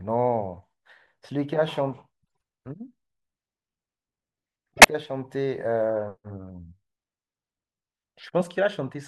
nom. Celui qui a chanté, celui qui a chanté, euh, hum, je pense qu'il a chanté ça